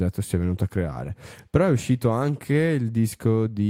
si è venuto a creare. Però è uscito anche il disco di